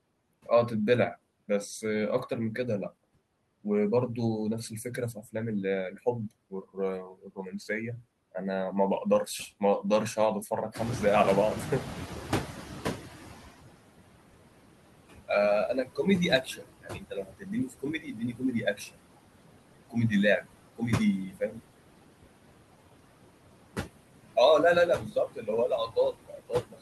اه تتبلع بس آه اكتر من كده لا وبرضه نفس الفكره في افلام ال- الحب والر- والرومانسيه انا ما بقدرش ما بقدرش اقعد اتفرج خمس دقايق على بعض آه انا الكوميدي اكشن يعني انت لو هتديني في كوميدي اديني كوميدي اكشن كوميدي لعب كوميدي فاهم اه لا لا لا بالظبط اللي هو لقطات لقطات مثلا